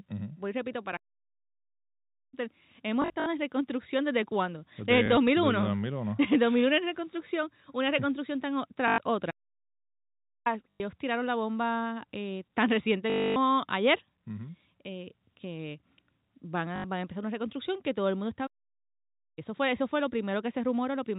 voy repito, para Seattle, hemos estado en reconstrucción desde cuándo? Desde, el 2001. Desde 2001. 2001 en reconstrucción, una reconstrucción tras otra. nada, ellos tiraron la bomba eh, tan reciente como ayer, eh, que van a, van a empezar una reconstrucción que todo el mundo estaba Eso fue, eso fue lo primero que se rumoró, lo primero